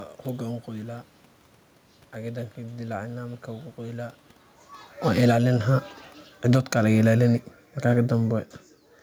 hooga wuu qaayeelah, caagdan ayu deelacin kadib wuuqaayelah, wuu ilalenahay dadka Aya laga ilalini